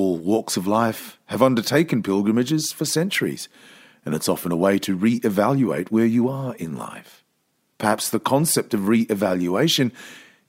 walks of life have undertaken pilgrimages for centuries, and it's often a way to re evaluate where you are in life. Perhaps the concept of re evaluation